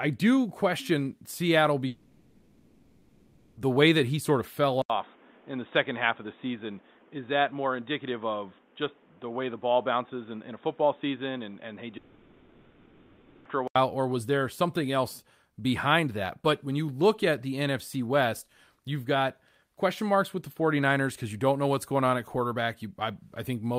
I do question Seattle the way that he sort of fell off in the second half of the season. Is that more indicative of just the way the ball bounces in, in a football season and, and they just after a while, or was there something else behind that? But when you look at the NFC West, you've got question marks with the 49ers because you don't know what's going on at quarterback. You, I, I think most